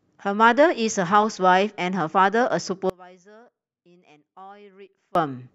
her mother is a housewife and her father a supervisor in an oil rig firm